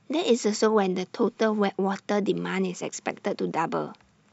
that is also when the total why water demand is expected to double